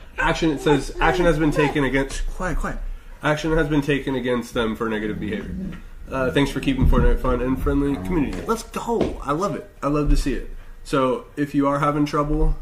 action. It says action has been taken against. Quiet, quiet. Action has been taken against them for negative behavior. Uh, thanks for keeping Fortnite fun and friendly community. Let's go. I love it. I love to see it. So if you are having trouble